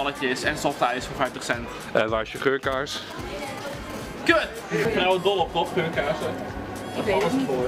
balletjes en softijs voor 50 cent. En eh, waar is je geurkaars? Kut! Ik nou, ben dol op toch, geurkaarsen? Dat is het Voor.